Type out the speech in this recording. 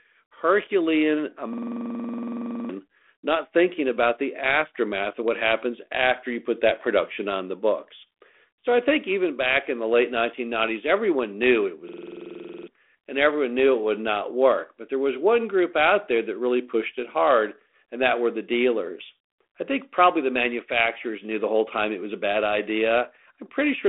Herculean amounts not thinking about the aftermath of what happens after you put that production on the books. So I think even back in the late 1990s, everyone knew it was and everyone knew it would not work. But there was one group out there that really pushed it hard, and that were the dealers. I think probably the manufacturers knew the whole time it was a bad idea. I'm pretty sure